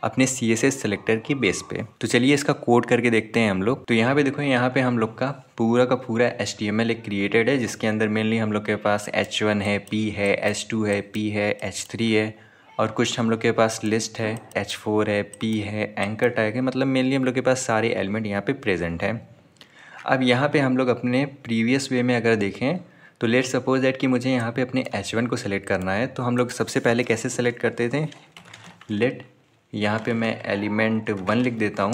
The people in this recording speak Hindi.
अपने सी एस एस सेलेक्टर की बेस पे तो चलिए इसका कोड करके देखते हैं हम लोग तो यहाँ पे देखो यहाँ पे हम लोग का पूरा का पूरा एच टी एम एल एक क्रिएटेड है जिसके अंदर मेनली हम लोग के पास एच वन है पी है एच टू है पी है एच थ्री है और कुछ हम लोग के पास लिस्ट है एच फोर है पी है एंकर टैग है मतलब मेनली हम लोग के पास सारे एलिमेंट यहाँ पे प्रेजेंट है अब यहाँ पे हम लोग अपने प्रीवियस वे में अगर देखें तो लेट सपोज दैट कि मुझे यहाँ पे अपने एच वन को सेलेक्ट करना है तो हम लोग सबसे पहले कैसे सेलेक्ट करते थे लेट यहाँ पे मैं एलिमेंट वन लिख देता हूँ